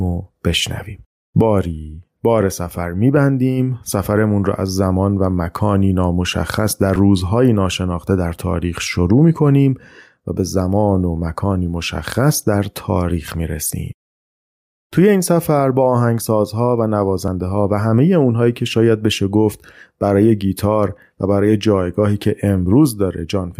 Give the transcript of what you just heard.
و بشنویم باری بار سفر میبندیم سفرمون رو از زمان و مکانی نامشخص در روزهای ناشناخته در تاریخ شروع میکنیم و به زمان و مکانی مشخص در تاریخ میرسیم توی این سفر با آهنگسازها و نوازنده ها و همه اونهایی که شاید بشه گفت برای گیتار و برای جایگاهی که امروز داره